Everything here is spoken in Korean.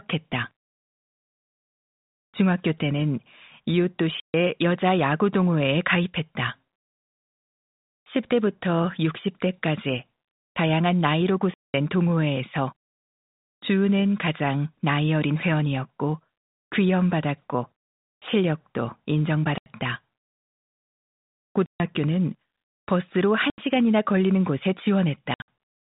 출석했다. 중학교 때는 이웃 도시의 여자 야구 동호회에 가입했다. 10대부터 60대까지 다양한 나이로 구성된 동호회에서 주은은 가장 나이 어린 회원이었고 귀염받았고 실력도 인정받았다. 고등학교는 버스로 1시간이나 걸리는 곳에 지원했다.